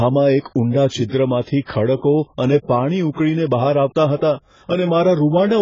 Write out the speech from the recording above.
ગુફામાં એક ઊંડા છિદ્રમાંથી ખડકો અને પાણી ઉકળીને બહાર આવતાં હતાં અને મારા રૂંવાડા